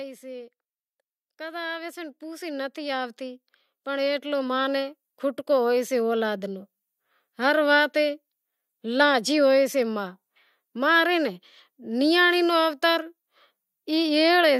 قضا آوے سے پوسے نتھی آوتی پنڑ ما نیں کھوٹکو ہوئیسے۔ ما نیں نیانڑی نو اوتار